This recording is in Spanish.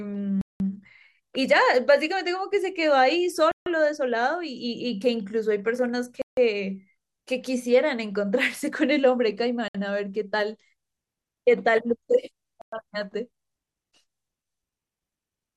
mm, y ya, básicamente como que se quedó ahí solo, desolado y, y y que incluso hay personas que que quisieran encontrarse con el hombre caimán a ver qué tal, qué tal. luce. Imagínate.